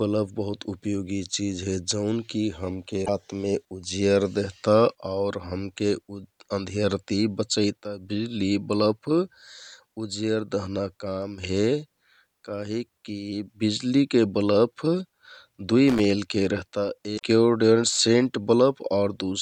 बलभ बहुत उपयोगि चिझ हे जौन कि हमरे रातमे उजयर देहता आउर हमके अन्धयरति बचैता । बिजुलि बलभ उज्यर दहना काम हे । काहिककि बिजलिके बलभ दुइ मेलके रहता इन्क्योडेन्सेन्ट बलभ आउ